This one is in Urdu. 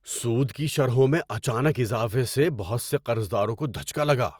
سود کی شرحوں میں اچانک اضافے سے بہت سے قرضداروں کو دھچکا لگا۔